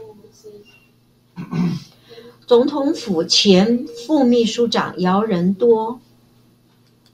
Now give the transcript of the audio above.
總統府前副祕書長姚人多